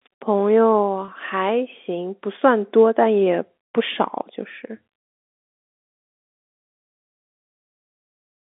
朋友还行，不算多，但也不少，就是，